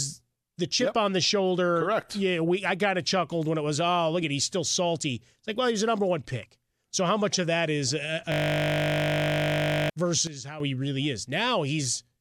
the chip yep. on the shoulder. Correct. Yeah, we I kind of chuckled when it was, oh, look at he's still salty. It's like, well, he's a number one pick. So how much of that is a, a versus how he really is? Now he's